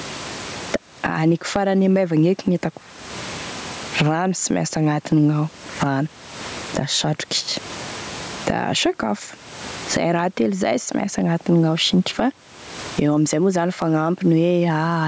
da aniko farane maivagny eky gnentako, rano sy mainsy agnatiny ao da satroky, da sakafo, izay raha telo izay sy mainsy agnatiny ao sinitry fa eo amin'izay moa fagnampiny hoe a